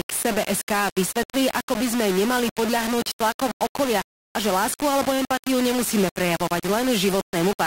k sebe SK vysvetlí, ako by sme nemali podľahnúť tlakom okolia a že lásku alebo empatiu nemusíme prejavovať len životnému